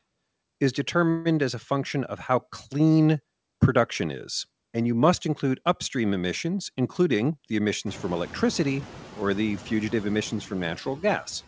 is determined as a function of how clean production is. And you must include upstream emissions, including the emissions from electricity or the fugitive emissions from natural gas.